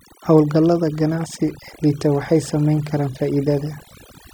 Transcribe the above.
Hawlgallada ganacsi ee liita waxay saameyn karaan faa'iidada.